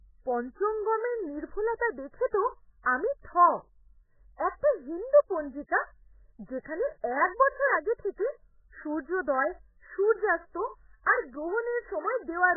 পঞ্চঙ্গমের নির্ভুলতা দেখে তো আমি থ! একটা হিন্দু পঞ্জিকা যেখানে এক বছর আগে থেকে সূর্যোদয়, সূর্যাস্ত আর গ্রহণের সময় দেওয়া